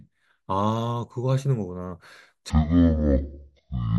아, 그거 하시는 거구나. 제가 막 그